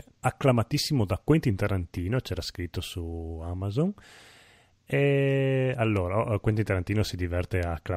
acclamatissimo da Quentin Tarantino, c'era scritto su Amazon. E allora, oh, Quentin Tarantino si diverte a